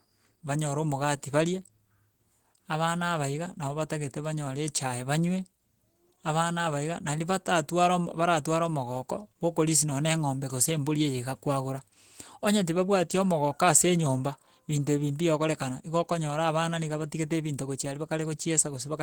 banyore omogati barie, abana aba iga no batagete banyore echae banywe, abana aba iga naende batatware baratware omogoko bokorisia none eng'ombe gose embori eye iga kwagora. Onye tibabwati omogoko ase enyomba, binto ebi mbigokorekana, igo okonyora abana niga batigete ebinto gochia aria bakare gochiesa gose bakare